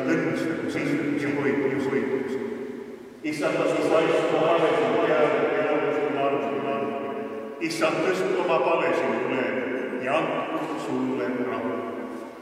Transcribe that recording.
õnnistagu sind ja hoidku sind. issand, astu paistma palesid peale ja unusta armide. issand, tõstku oma palesid üle ja sulle rahu.